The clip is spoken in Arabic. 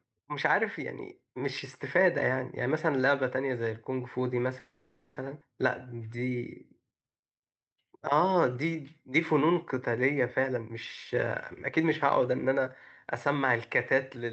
مش عارف يعني مش استفادة يعني يعني مثلا لعبة تانية زي الكونج فو دي مثلا لا دي اه دي دي فنون قتالية فعلا مش آه، اكيد مش هقعد ان انا اسمع الكتات